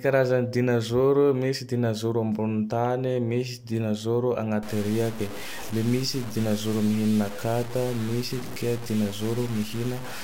karazan dinazôro: misy dinazôro ambony tany, misy dinazôro agnaty riake. Le misy dinazôro mihina akata, le misy ke dinazôro mihina.